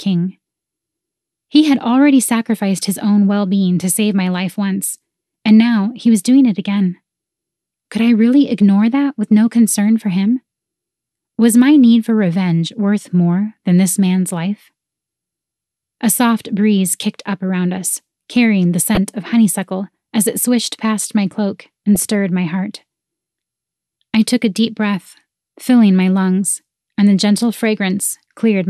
king. He had already sacrificed his own well being to save my life once, and now he was doing it again. Could I really ignore that with no concern for him? Was my need for revenge worth more than this man's life? A soft breeze kicked up around us, carrying the scent of honeysuckle as it swished past my cloak and stirred my heart. I took a deep breath, filling my lungs, and the gentle fragrance cleared